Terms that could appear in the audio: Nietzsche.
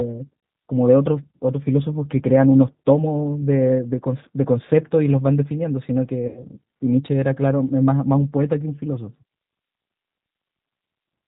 como de otros, otros filósofos que crean unos tomos de, de, cons- de conceptos y los van definiendo, sino que Nietzsche era, claro, más, más un poeta que un filósofo.